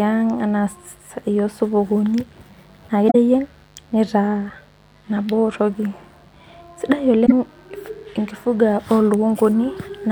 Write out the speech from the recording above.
tiang' anaa saii oo supukoni naa ateyieng neitaa naboo otoki sidai oleng' enkifuga oo lukunguni